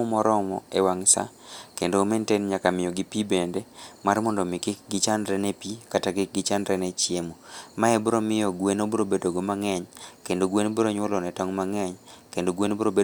moromo wang' saa, kendo o maintain nyaka miyigi pii bende marmondomi kik gichandre ne pii kata kikgichandre ne chiemo, mae bromiyo gwen obrobedo go mang'eny kendo gwen bronyuolone tong' mang'eny, kendo gwen brobedo